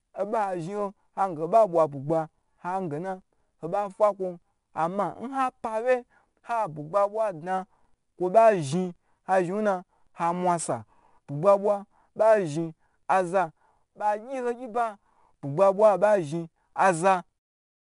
oɓa zhni ho hange ho ɓa ɓwa bwu gba, hange na ho ɓa fwa kwon, amma n ha pa wye, ha bwugba ɓwa dna, kwo ɓa zhni, ha zhni wuna ha mwasa, bwugba ɓwa kwo ɓa zhni aza ɓa gyi ho gyiba, bwugba ɓua ɓa zhni aza, ɓa ɓwa ha